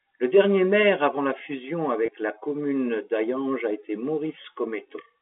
Le dernier maire avant la fusion avec la commune d'Hayange, a été Maurice Cometto.